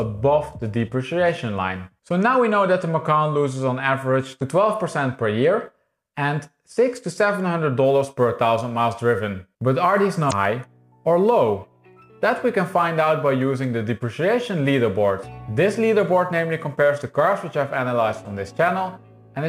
above the depreciation line. So now we know that the Macan loses on average to 12% per year and 6 to 700 dollars per thousand miles driven. But are these numbers high or low? That we can find out by using the depreciation leaderboard. This leaderboard namely compares the cars which I've analyzed on this channel and